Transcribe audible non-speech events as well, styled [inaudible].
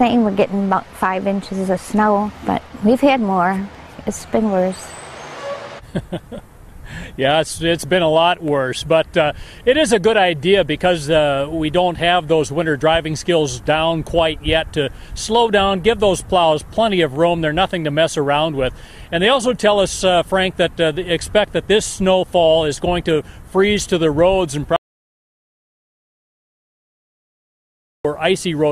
saying we're getting about five inches of snow, but we've had more. It's been worse. [laughs] yeah, it's, it's been a lot worse, but uh, it is a good idea because uh, we don't have those winter driving skills down quite yet to slow down, give those plows plenty of room. They're nothing to mess around with. And they also tell us, uh, Frank, that uh, they expect that this snowfall is going to freeze to the roads and probably for icy road